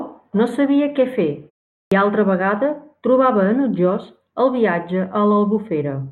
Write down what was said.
no sabia què fer, i altra vegada trobava enutjós el viatge a l'Albufera.